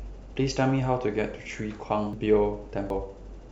Please Tell Me How to get to Chwee Kang Beo Temple